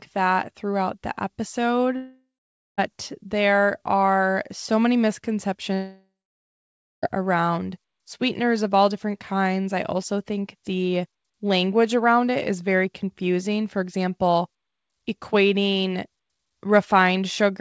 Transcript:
that throughout the episode, but there are so many misconceptions around sweeteners of all different kinds. I also think the language around it is very confusing. For example, equating refined sugar